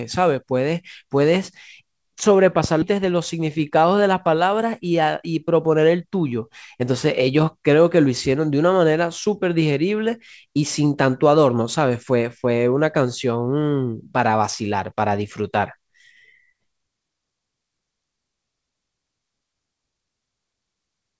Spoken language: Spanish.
¿sabes? Puedes, puedes sobrepasar límites de los significados de las palabras y, a- y proponer el tuyo. Entonces ellos creo que lo hicieron de una manera súper digerible y sin tanto adorno, ¿sabes? Fue, fue una canción mm, para vacilar, para disfrutar.